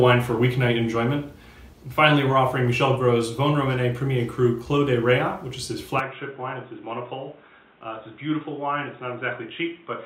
wine for weeknight enjoyment. And finally, we're offering Michel Gros Vosne-Romanée Premier Cru Clos des Réas, which is his flagship wine, it's his monopole. Uh, it's a beautiful wine, it's not exactly cheap, but